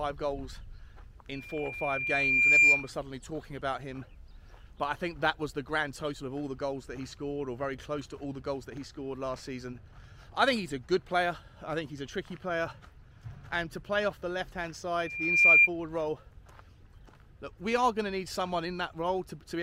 five goals in four or five games and everyone was suddenly talking about him but I think that was the grand total of all the goals that he scored, or very close to all the goals that he scored last season. I think he's a good player. I think he's a tricky player. And to play off the left-hand side, the inside forward role, look, we are going to need someone in that role to, to be